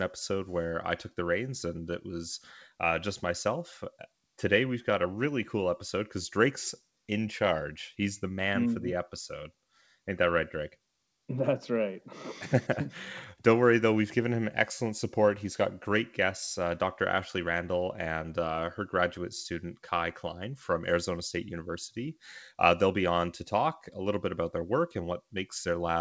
an episode where I took the reins and it was uh, just myself. Today, we've got a really cool episode because Drake's in charge. He's the man mm. for the mm-hmm. episode. Ain't that right, Drake? That's right. Don't worry, though. We've given him excellent support. He's got great guests uh, Dr. Ashley Randall and uh, her graduate student, Kai Klein from Arizona State University. Uh, they'll be on to talk a little bit about their work and what makes their lab